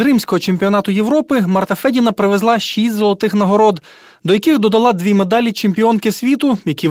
римського чемпіонату Європи Марта Федіна привезла шість золотих нагород, до яких додала дві медалі чемпіонки світу, які